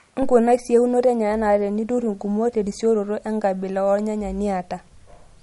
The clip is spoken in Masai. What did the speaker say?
Nkunai sii eunoto enye anaa teniturr ingumot terisioroto enkabila oornyanya niaata.